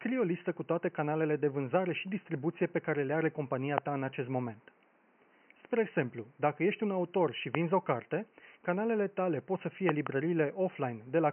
Scrie o listă cu toate canalele de vânzare și distribuție pe care le are compania ta în acest moment. Spre exemplu, dacă ești un autor și vinzi o carte, canalele tale pot să fie librăriile offline de la